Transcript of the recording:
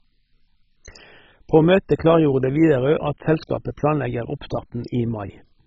På møtet klargjorde Widerøe at selskapet planlegger oppstarten i mai.